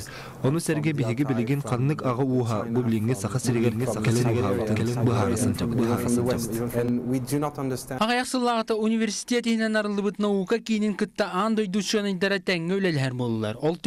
Оны сәрге бихеге білеген қаннық аға уға гублинге сақа сірегер кәлін уға өтін бұхары Ағаяқсылағыта университет енен арылыбыт наука кейінен күтті аң дойдушының дәрі тәңі өлелер молылар. Ол